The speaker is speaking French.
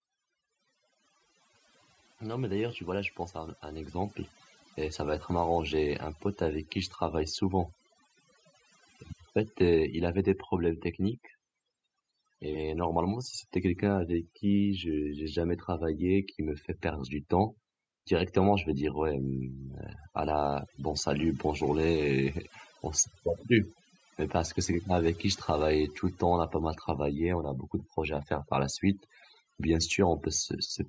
Non, mais d'ailleurs, tu vois, là, je pense à un, un exemple, et ça va être marrant. J'ai un pote avec qui je travaille souvent. En fait, euh, il avait des problèmes techniques, Et normalement, si c'était quelqu'un avec qui je j'ai jamais travaillé, qui me fait perdre du temps, directement, je vais dire, ouais, hum, euh, à la, bon salut, bonne journée, et on se voit plus. Mais parce que c'est quelqu'un avec qui je travaille tout le temps, on a pas mal travaillé, on a beaucoup de projets à faire par la suite. Bien sûr, on peut se, se